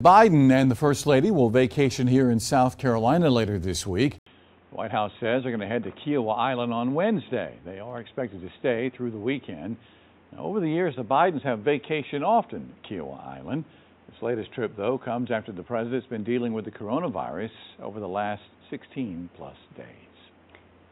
Biden and the First Lady will vacation here in South Carolina later this week. The White House says they're going to head to Kiawah Island on Wednesday. They are expected to stay through the weekend. Now, over the years, the Bidens have vacationed often at Kiawah Island. This latest trip, though, comes after the president's been dealing with the coronavirus over the last 16 plus days.